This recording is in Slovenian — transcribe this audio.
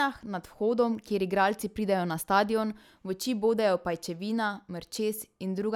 nad vhodom, kjer igralci pridejo na stadion, v oči bodejo pajčevina, mrčes in druga